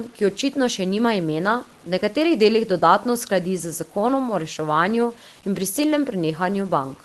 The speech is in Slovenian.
ki očitno še nima imena, v nekaterih delih dodatno uskladi z zakonom o reševanju in prisilnem prenehanju bank.